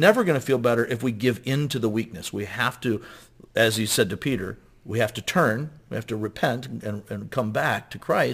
never going to feel better if we give in to the weakness. We have to, as he said to Peter, we have to turn, we have to repent and, and come back to Christ